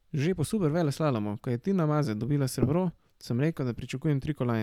Že po superveleslalomu, ko je Tina Maze dobila srebro, sem rekel, da pričakujem tri kolajne.